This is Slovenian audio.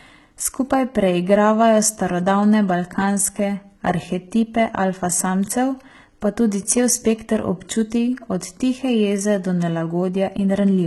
Skupaj preigravajo starodavne balkanske arhetipe alfa samcev, pa tudi cel spekter občutij, od tihe jeze do nelagodja in